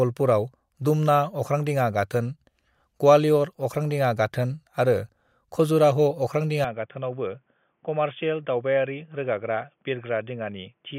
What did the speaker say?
जबलपुरआव दुमना अख्रांदिङा गाथोन, ग्वालियर अख्रांदिङा गाथोन आरो खजुराह' अख्रांदिङा गाथोनावबो कमार्सियेल दावबायारि रोगाग्रा बिरग्रा दिङानि थि